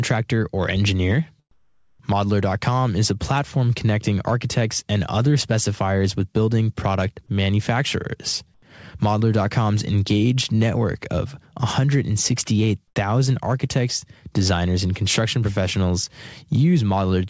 contractor, or engineer? Modlar.com is a platform connecting architects and other specifiers with building product manufacturers. Modlar.com's engaged network of 168,000 architects, designers, and construction professionals use